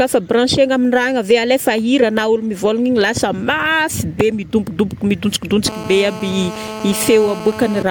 koa fa brancher-na amin-draha igny ave alefa hira na olo mivolagna igny lasa mafy be midobodoboko midotsikidotsiky be aby i feo aboaka'i